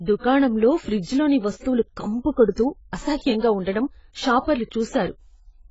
దుకాణంలో ఫ్రిజ్లోని వస్తువులు కంపుకొడుతూ, అసహ్యంగా ఉండటం షాపర్లు చూసారు.